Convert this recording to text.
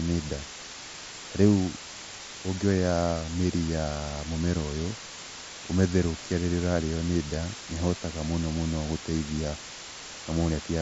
nĩ nda. Tarĩu ũngĩoya mĩri ya mũmera ũyũ, ũmĩtherũkie rĩrĩa ũrarĩo nĩ nda, nĩhotaga mũno mũno gũteithia na mũndũ nĩ atigaga